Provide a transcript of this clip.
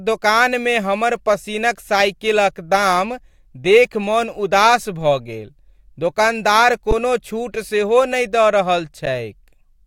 दोकानमे हमर पसिनक साइकिलक दाम देखि मन उदास भऽ गेल। दोकानदार कोनो छूट सेहो नहि दऽ रहल छैक।